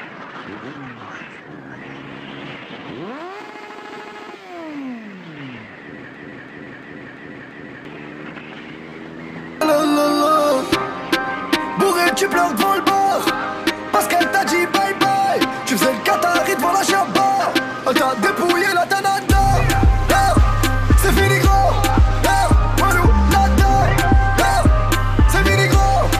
What? tu pleures devant le bord, Parce qu'elle t'a dit bye bye Tu faisais le Qatari devant la Shabba Elle t'a dépouillé la tanada C'est fini gros C'est fini